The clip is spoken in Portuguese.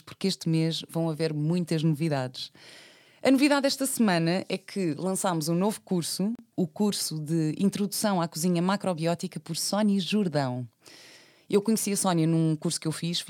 porque este mês vão haver muitas novidades. A novidade esta semana é que lançámos um novo curso, o curso de Introdução à Cozinha Macrobiótica por Sónia Jordão. Eu conheci a Sónia num curso que eu fiz, fui